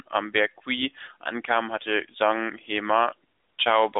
am Berg Qi ankam, hatte Zhang He Ma Chao